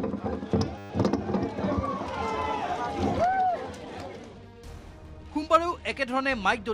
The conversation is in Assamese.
সোমবাৰেও একেধৰণে মাইক